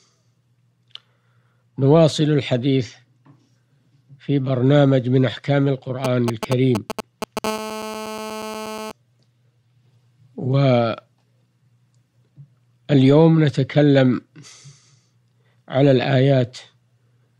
نواصل الحديث في برنامج من أحكام القرآن الكريم واليوم نتكلم على الآيات